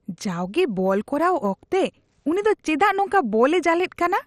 ᱡᱟᱣᱜᱮ ᱵᱚᱞ ᱠᱚᱨᱟᱣ ᱚᱠᱛᱮ ᱩᱱᱤ ᱫᱚ ᱪᱮᱫᱟᱜ ᱱᱚᱝᱠᱟ ᱵᱚᱞᱼᱮ ᱡᱟᱞᱮᱫ ᱠᱟᱱᱟ ?